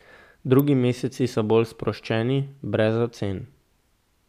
Drugi meseci so bolj sproščeni, brez ocen.